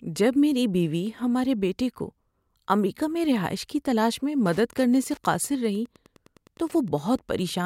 جب میری بیوی ہمارے بیٹے کو امریکہ میں رہائش کی تلاش میں مدد کرنے سے قاصر رہی تو وہ بہت پریشان